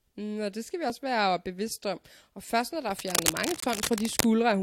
Mm, og det skal vi også være bevidst om. Og først når der er fjernet mange tons fra de skuldre, er hun